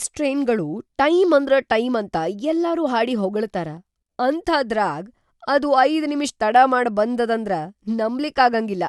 ಟ್ರೇನ್ಗಳು time ಅಂದ್ರ time ಅಂತ ಯಲ್ಲಾರೂ ಹಾಡಿ ಹೊಗಳ್ತಾರ ಅಂಥಾದ್ರಾಗ್ ಅದು ಐದು ನಿಮಿಷ್ ತಡಾಮಾಡ್ ಬಂದದಂದ್ರ ನಂಬ್ಲಿಕ್ಕಾಗಂಗಿಲ್ಲ.